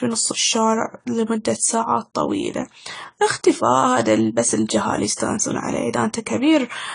نص الشارع لمدة ساعات طويلة. الاختفاء هذا بس الجهال يستانسون عليه، اذا انته كبير